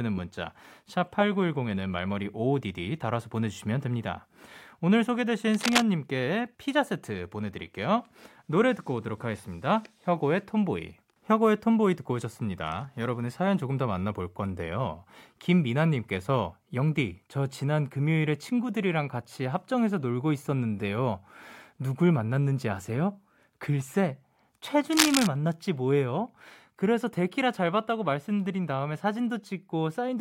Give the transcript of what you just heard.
드는 문자 샵 8910에는 말머리 55DD 달아서 보내주시면 됩니다. 오늘 소개되신 승현님께 피자 세트 보내드릴게요. 노래 듣고 오도록 하겠습니다. 혁오의 톰보이 혁오의 톰보이 듣고 오셨습니다. 여러분의 사연 조금 더 만나볼 건데요. 김미나님께서 영디, 저 지난 금요일에 친구들이랑 같이 합정에서 놀고 있었는데요. 누굴 만났는지 아세요? 글쎄, 최준님을 만났지 뭐예요? 그래서 데키라 잘 봤다고 말씀드린 다음에 사진도 찍고 사인도